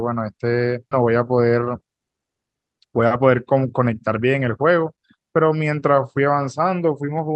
bueno, este, no voy a poder, voy a poder con- conectar bien el juego. Pero mientras fui avanzando, fuimos